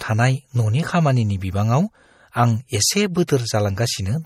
थानाय न'नि खामानिनि बिबाङाव आं एसे बोदोर जालांगासिनो